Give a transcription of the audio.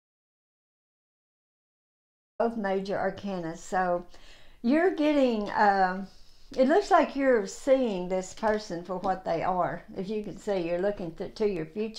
both major arcana, so you're getting, uh, it looks like you're seeing this person for what they are. If you can see, you're looking to your future,